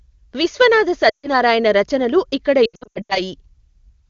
విశ్వనాథ సత్యనారాయణ రచనలు ఇక్కడ ఇవ్వబడ్డాయి.